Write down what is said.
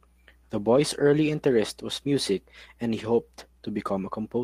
The boy's early interest was music and he hoped to become a